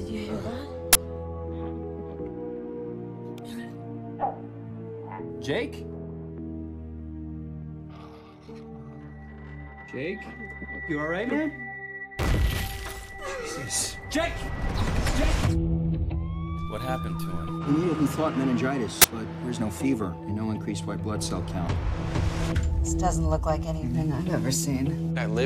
Jake? Jake? You alright, man? Jesus. Jake! Jake! What happened to him? Immediately thought meningitis, but there's no fever and no increased white blood cell count. This doesn't look like anything I've ever seen. I live